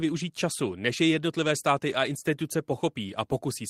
využít času, než je jednotlivé státy a instituce pochopí a pokusí